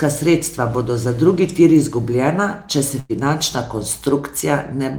sredstva bodo za drugi tir izgubljena, če se finančna konstrukcija ne